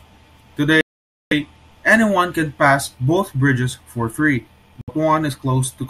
Today, anyone can pass both bridges for free, but one is closed to